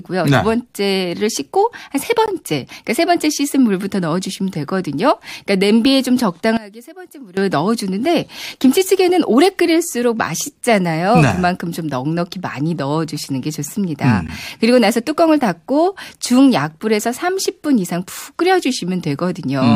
네. 두 번째를 씻고 한 세 번째, 그러니까 세 번째 씻은 물부터 넣어주시면 되거든요. 그러니까 냄비에 좀 적당하게 세 번째 물을 넣어주는데 김치찌개는 오래 끓일수록 맛있잖아요. 네. 그만큼 좀 넉넉히 많이 넣어주시는 게 좋습니다. 음. 그리고 나서 뚜껑을 닫고 중약불에서 30분 이상 푹 끓여주시면 되거든요. 음.